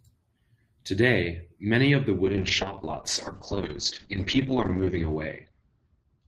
Today many of the wooden shoplots are closed and people are moving away.